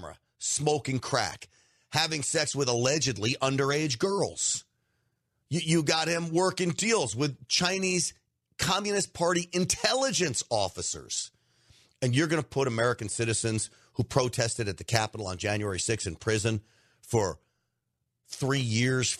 smoking crack, having sex with allegedly underage girls. You, you got him working deals with Chinese Communist Party intelligence officers. And you're going to put American citizens who protested at the Capitol on January 6th in prison for three years,